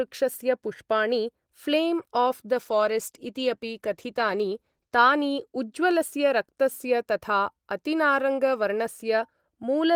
वृक्षस्य पुष्पाणि, flame of the forest इति अपि कथितानि, तानि उज्वलस्य रक्तस्य तथा अतिनारङ्ग वर्णस्य